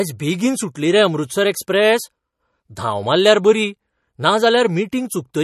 आज बेगीन सुटली रे अमृतसर एक्सप्रेस? धांव मारल्यार बरी, नाजाल्यार मीटिंग चुकतली